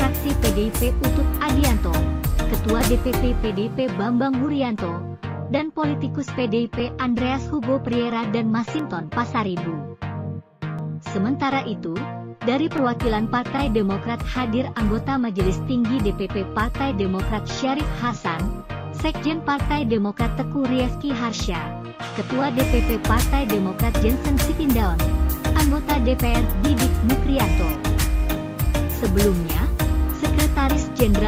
Fraksi PDIP Utut Adianto, Ketua DPP PDIP Bambang Wuryanto, dan politikus PDIP Andreas Hugo Priera dan Masinton Pasaribu. Sementara itu, dari perwakilan Partai Demokrat hadir anggota Majelis Tinggi DPP Partai Demokrat Syarif Hasan, Sekjen Partai Demokrat Teku Rieski Harsya, Ketua DPP Partai Demokrat Jensen Sitindaon, anggota DPR Didik Mukrianto. Sebelumnya, Sekretaris Jenderal